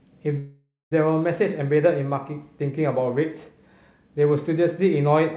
if there were a message embedded in market thinking about rates they would studiously ignore